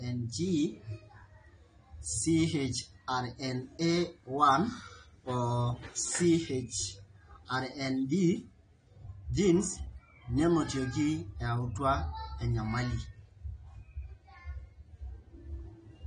CHRNG,CHRNA1 o CHRND genes nenotiki eyautua enanyamali.